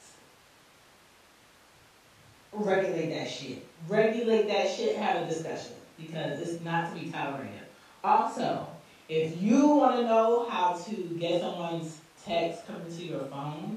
regulate that shit. Regulate that shit. Have a discussion because it's not to be tolerated. Also, if you want to know how to get someone's text coming to your phone,